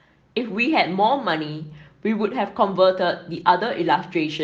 if we had more money we would have converted the other illustrations